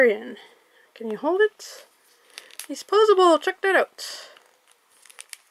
Can you hold it? He's posable, check that out.